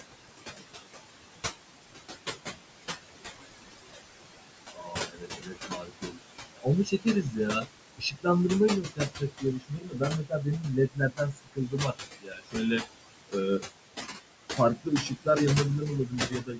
Aa evet evet harika olur. Ya onu çekeriz ya. Işıklandırmayı nasıl yapsak diye düşünüyorum da ben mesela benim ledlerden sıkıldım artık ya. Şöyle farklı ışıklar yanabilen olabilir ya da